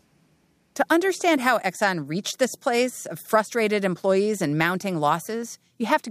To understand how Exxon reached this place of frustrated employees and mounting losses, you have to